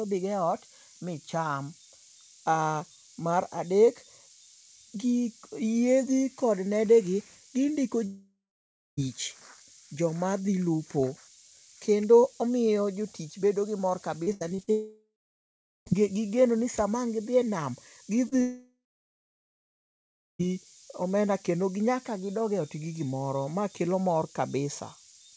dhi go eot micham. Mar adek, kik yedhe kod nedegi, gindiko tich, jomadhi lupo, omiyo jotich bedo gi mor kabisa nikech gi geno ni sama ang' gidhi e nam, gidhi gi omena kendo nyaka gidog e ot gi gimoro makelo mor kabisa.